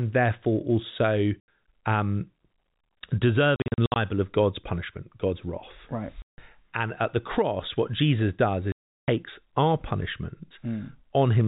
therefore also um, deserving and liable of God's punishment, God's wrath. Right. And at the cross, what Jesus does is takes our punishment mm. on